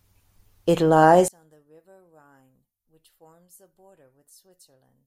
It lies on the River Rhine, which forms the border with Switzerland.